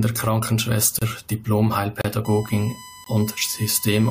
Kinderkrankenschwester, Diplom-Heilpädagogin und System-